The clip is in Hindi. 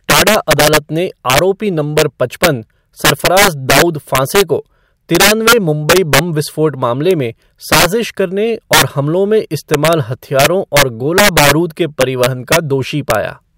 टाडा अदालत ने आरोपी नंबर पचपन,, सरफराज़ दाऊद फांसे को 'तिरानवे मुंबई बम विस्फोट मामले में, साजिश करने और हमलों में इस्तेमाल हथियारों और गोला बारूद के परिवहन का दोषी पाया।